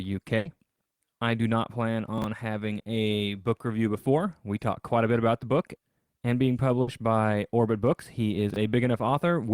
the UK. I do not plan on having a book review before. We talked quite a bit about the book and being published by Orbit Books. He is a big enough author